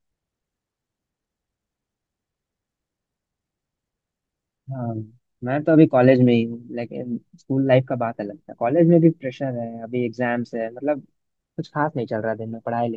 हाँ मैं तो अभी कॉलेज में ही हूँ लेकिन स्कूल लाइफ का बात अलग था कॉलेज में भी प्रेशर है अभी एग्जाम्स है मतलब कुछ खास नहीं चल रहा दिन में पढ़ाई